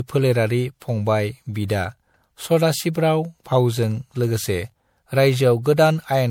फेलेरारि फंबाइ/बिदा सदाशिवराव भाऊजों लोगोसे रायजोयाव गोदान